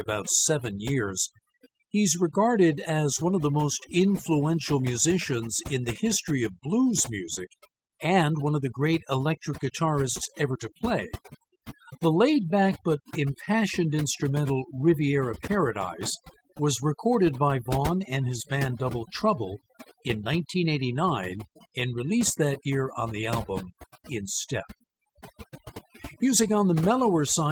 about seven years, he's regarded as one of the most influential musicians in the history of blues music and one of the great electric guitarists ever to play. The laid back but impassioned instrumental Riviera Paradise was recorded by Vaughan and his band Double Trouble in 1989 and released that year on the album In Step. Music on the mellower side